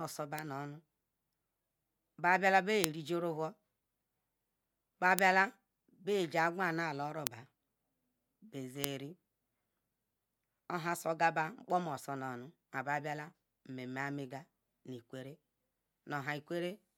sobanuonu ba biala be ya rige rowhor babiel beyegi aquanba na la ro bezenri ohan sogal nu babia nu ikwerre ma babiala nu han ela ikwerre